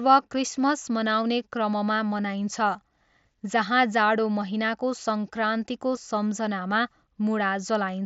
Christmas मनाउने क्रममा मनाइन्छ जहाँ जाडो महिनाको सङ्क्रान्तिको सम्झनामा मुडा जलाइन्छ।